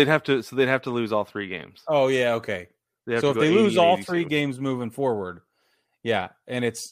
have to. So they'd have to lose all three games. Oh yeah, okay. So if they lose all three games moving forward, yeah, and it's